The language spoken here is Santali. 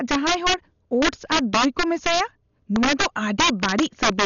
ᱡᱟᱦᱟᱸᱭ ᱦᱚᱲ ᱳᱴᱥ ᱟᱨ ᱫᱚᱭ ᱠᱚ ᱢᱮᱥᱟᱭᱟ ? ᱱᱚᱶᱟ ᱫᱚ ᱟᱹᱰᱤ ᱵᱟᱹᱲᱤᱡ ᱥᱮᱵᱮᱞ